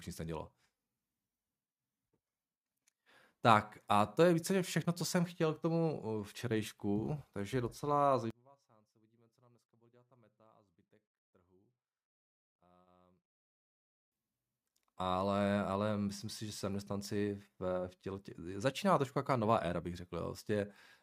nic nedělo. Tak a to je více všechno, co jsem chtěl k tomu eh, včerejšku, takže docela zajímavá sánce, uvidíme, co nám dneska bude dělat ta meta a zbytek trhu. A, ehm, ale, ale myslím si, že zaměstnanci v, v těle, tě, začíná trošku jaká nová éra, bych řekl, jo. vlastně,